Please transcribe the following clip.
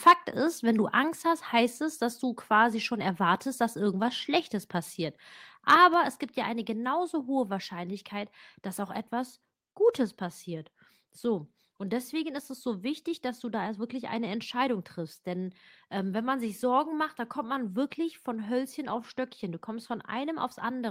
Fakt ist, wenn du Angst hast, heißt es, dass du quasi schon erwartest, dass irgendwas Schlechtes passiert. Aber es gibt ja eine genauso hohe Wahrscheinlichkeit, dass auch etwas Gutes passiert. So, und deswegen ist es so wichtig, dass du da erst wirklich eine Entscheidung triffst. Denn ähm, wenn man sich Sorgen macht, da kommt man wirklich von Hölzchen auf Stöckchen. Du kommst von einem aufs andere.